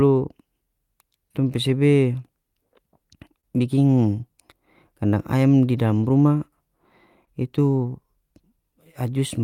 dulu tong pe sebe biking kandang ayam di dalam rumah itu ajus